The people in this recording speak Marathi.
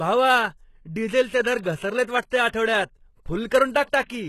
भावा, डिझेलचे दर घसरलेत वाटतं या आठवड्यात. फुल करून टाक टाकी.